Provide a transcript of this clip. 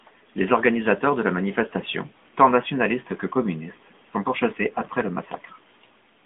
Les organisateurs de la manifestation, tant nationalistes que communistes, sont pourchassés après le massacre.